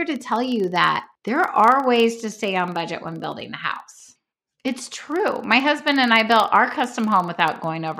to tell you that there are ways to stay on budget when building a house. It's true. My husband and I built our custom home without going over